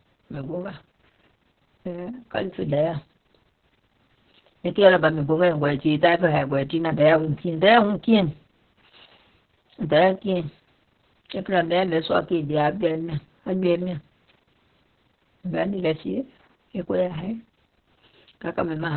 mìŋ gongȧ, kɛɛ kȧle fè dayȧ, e keìɛ ɗɔɔbȧ mìŋ gongȧiŋ gɔ̀ì tìyèe taai taìŋ e fè hȧì tiinȧŋ dayȧ woim kiɛ̀ŋ, dayȧ wuŋ kiɛ̀m, wo dayȧ kiɛ̀ìm e kìlȧ mìŋ yaȧ yɛ̀mɛ̀ sùȧ kèì jìì aŋ jɔ̀ȧim nyȧŋ, e nìì lɛ sie e koya haì ka kȧmè maŋ